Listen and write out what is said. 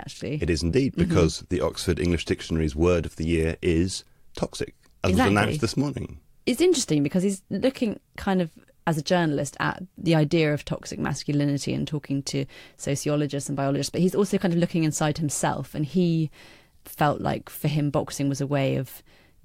actually. It is indeed, mm-hmm. because mm-hmm. the Oxford English Dictionary's word of the year is toxic, as exactly. was announced this morning. It's interesting because he's looking kind of as a journalist at the idea of toxic masculinity and talking to sociologists and biologists, but he's also kind of looking inside himself. And he felt like for him, boxing was a way of